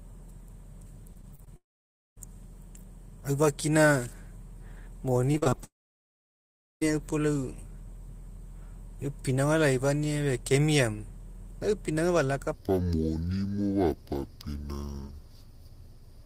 Aufakina moni fapapinauga millinaire mo lau pinauga falakapa moni mo fapapinaugaini